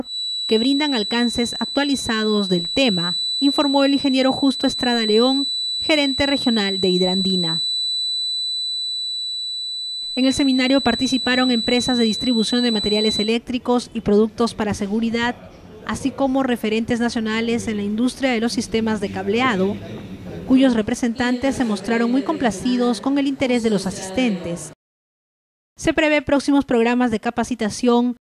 que brindan alcances actualizados del tema, informó el ingeniero Justo Estrada León, gerente regional de Hidrandina. En el seminario participaron empresas de distribución de materiales eléctricos y productos para seguridad, así como referentes nacionales en la industria de los sistemas de cableado, cuyos representantes se mostraron muy complacidos con el interés de los asistentes. Se prevé próximos programas de capacitación